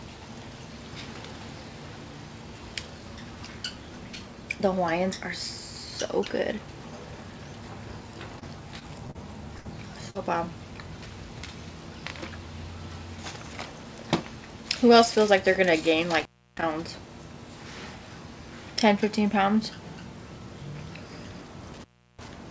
The Hawaiians are so good. So bomb. Who else feels like they're going to gain like pounds? 10, 15 pounds?